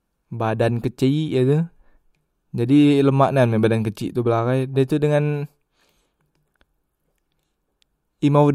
badan kecik ye tu, jadi lemak nian men badan kecik tu belahai da tu dengan imau